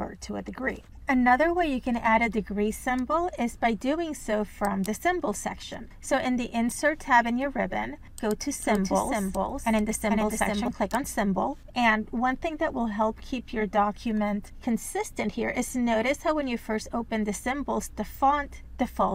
to a degree. Another way you can add a degree symbol is by doing so from the symbol section. So in the insert tab in your ribbon, go to symbols and in the symbol section, click on symbol. And one thing that will help keep your document consistent here is notice how when you first open the symbols, the font defaults